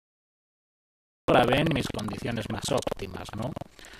grabé en mis condiciones más óptimas, ¿no?